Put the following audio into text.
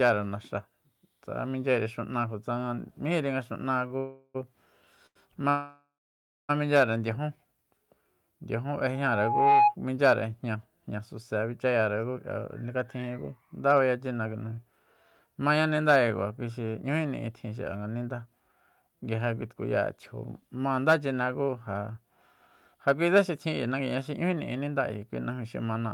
minchyare naxa tsanga minchyeri xu'na tsanga mejíri nga xu'na ku ma minchyare ndiajun ndiajun b'ejñare ku minchyare jña jñasuse bichayare ku k'ia nikatjijin nda beya chine kui najmíi mañá ninda kikua kui xi n'ñúji ni'i tjin xik'ia nga ninda nguije kui tkuy'a'e tjio ma ndá chine ku ja ja kuitse xi tjin k'ui nanguiña xi n'ñují ni'i ninda kui najmi xi mana'áan